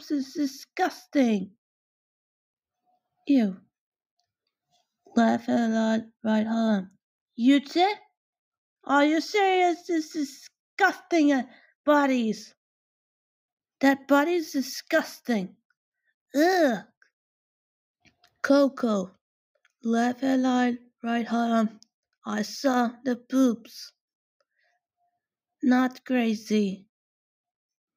is disgusting. Ew. Left hand on, right hand on. You did? Are you serious? This is disgusting. Uh, bodies. That is disgusting. Ugh. Coco. Left headline, right arm. I saw the boobs. Not crazy.